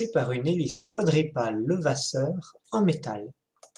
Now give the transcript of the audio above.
par une hélice quadripale Levasseur en métal.